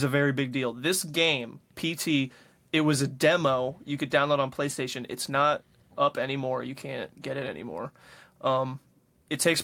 a very big deal. This game, PT, it was a demo you could download on PlayStation. It's not up anymore. You can't get it anymore. Um, it takes